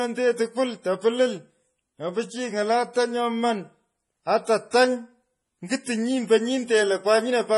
menyonte tukwol tapilil. nyo pichiy ny’ala tany nyoman ata tany ny’utinyii ombo nyinde lo kwanyino